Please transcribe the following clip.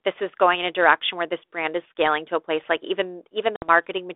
this is going in a direction where this brand is scaling to a place like even even the marketing